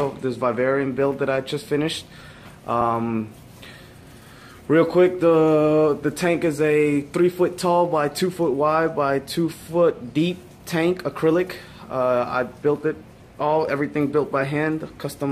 of this Vivarium build that I just finished. Um, real quick, the, the tank is a 3 foot tall by 2 foot wide by 2 foot deep tank, acrylic. Uh, I built it all, everything built by hand, custom